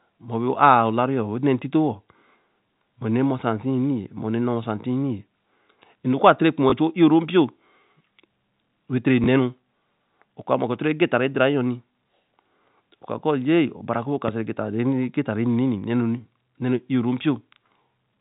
wen be ā ō la re yor, wen nee ti- torwah mo unr̄e mosa sie e nu koō, te re chu l o ru nkpei, weh te re nee r, o ka mo koō to ro getta rede̱ ra yor, ca koō yei bari ato ka se ne ru i o rō kpei,